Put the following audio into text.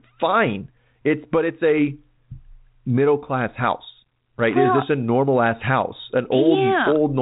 fine. It's but it's a middle class house, right? Well, is this a normal ass house? An old yeah. old